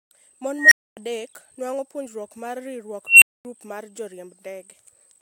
mon adek nuang'o puonj mar riwruok grup mar jo riemb ndege